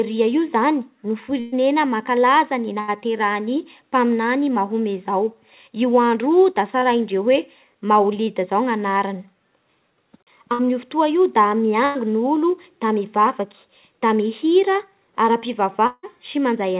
io zany no firenena mankalaza ny nahaterahan'ny mpaminany Mahome zao, io andro io da tsarindreo hoe maholida zao ny anarany Amin'io fotoa io da miango ny olo da mivavaky da mihira aram-pivavahasy mandray